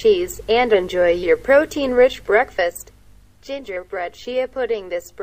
cheese, and enjoy your protein-rich breakfast. Gingerbread chia pudding This